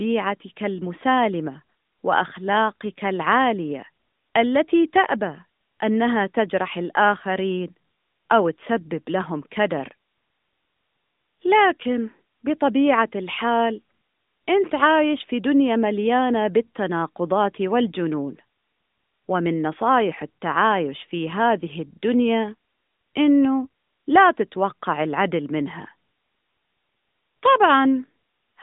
لطبيعتك المسالمه واخلاقك العاليه التي تابى انها تجرح الاخرين او تسبب لهم كدر لكن بطبيعه الحال انت عايش في دنيا مليانه بالتناقضات والجنون ومن نصايح التعايش في هذه الدنيا انه لا تتوقع العدل منها طبعا